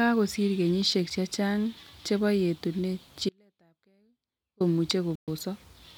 kagosir kenyiesiek chechang' chebo yetunet, komuch kobosok